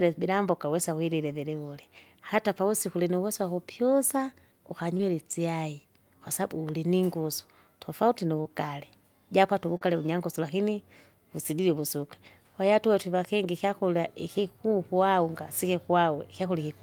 bila mboka wesa wilile viliwule, hata pavusiku lino wiso akupyusa! ukanywile itschai, kwasabu uvuliningusu, tofauti nuvugale, japo ata uvugale wunyangusu lakini, kusidile uvusuka. Kwahiyo hata utivakinga ikyakurya ikikuu kwaungasike kwawe ikyakura ikikuu